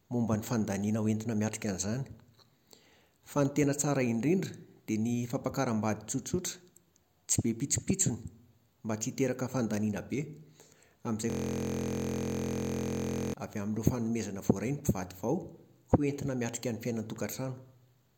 momba ny fandaniana ho entina miatrika an'izany. Fa ny tena tsara indrindra dia ny fampakarambady tsotsotra, tsy be pitsopitsony, mba tsy hiteraka fandaniana be. Amin'izay avy amin'ireo fanomezana voaray ny mpivady vao ho entina miatrika ny fiainan-tokantrano.